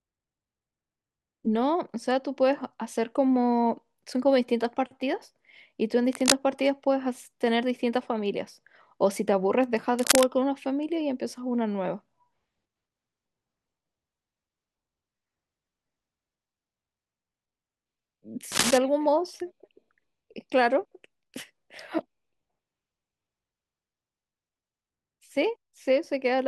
No, o sea, tú puedes hacer como, son como distintas partidas, y tú en distintas partidas puedes has- tener distintas familias. O si te aburres, dejas de jugar con una familia y empiezas una nueva. S- De algún modo, sí, claro. Sí, sí, se queda en